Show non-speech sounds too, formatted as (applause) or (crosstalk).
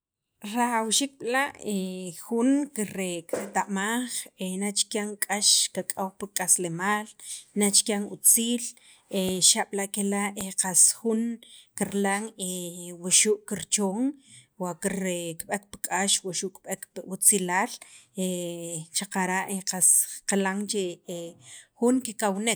rajwxiik b'ala' jun kireta'maj (noise) nachikya k'ax kak'aw pi rik'aslemaal nachyan utziil (hesitation) xa'b'ala' kela' jun kirilan wuxu' kirchon wakir kib'eek pi k'ax wuxu' kib'eek pi otzilaal (hesitation) e xaqara' qas qilan che jun kikawnek